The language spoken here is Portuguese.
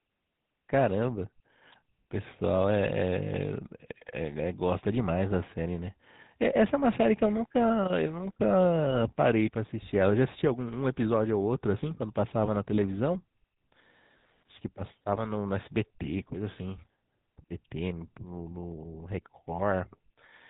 Caramba, o pessoal é, é É, é, gosta demais da série, né? É, essa é uma série que eu nunca, eu nunca parei pra assistir ela. Eu já assisti algum um episódio ou outro, assim, quando passava na televisão. Acho que passava no, no SBT, coisa assim. SBT, no, no- no Record.